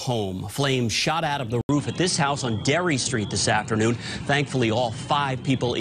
home. Flames shot out of the roof at this house on Derry Street this afternoon. Thankfully, all five people